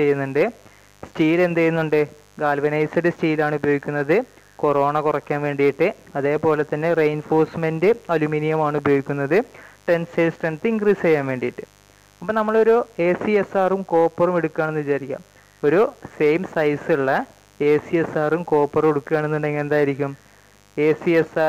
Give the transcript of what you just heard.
ചെയ്യുന്നുണ്ട് സ്റ്റീൽ എന്ത് ചെയ്യുന്നുണ്ട് ഗാൽവനൈസ്ഡ് സ്റ്റീലാണ് ഉപയോഗിക്കുന്നത് കൊറോണ കുറയ്ക്കാൻ വേണ്ടിയിട്ട് അതേപോലെ തന്നെ റെയിൻഫോഴ്സ്മെൻറ്റ് ആണ് ഉപയോഗിക്കുന്നത് ടെൻസൈൽ സ്ട്രെങ്ത് ഇൻക്രീസ് ചെയ്യാൻ വേണ്ടിയിട്ട് അപ്പോൾ നമ്മളൊരു എ സി എസ് ആറും കോപ്പറും എടുക്കുകയാണെന്ന് വിചാരിക്കാം ഒരു സെയിം സൈസുള്ള എ സി എസ് ആറും കോപ്പറും എടുക്കുകയാണെന്നുണ്ടെങ്കിൽ എന്തായിരിക്കും എ സി എസ്